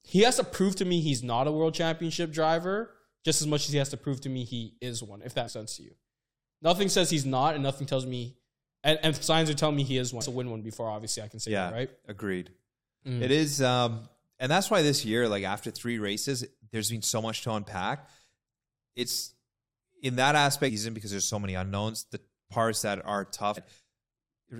he has to prove to me he's not a world championship driver just as much as he has to prove to me he is one, if that sense to you. Nothing says he's not, and nothing tells me, and, and signs are telling me he is one, has to win one before, obviously, I can say yeah, that, right? Agreed. Mm. It is, um, and that's why this year, like after three races, there's been so much to unpack. It's in that aspect, season because there's so many unknowns. The parts that are tough that